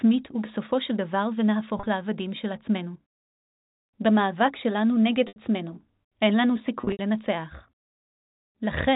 עצמית ובסופו של דבר ונהפוך לעבדים של עצמנו. במאבק שלנו נגד עצמנו, אין לנו סיכוי לנצח. לכן,